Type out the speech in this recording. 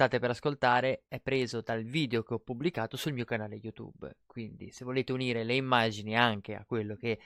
state per ascoltare è preso dal video che ho pubblicato sul mio canale YouTube, quindi se volete unire le immagini anche a quello che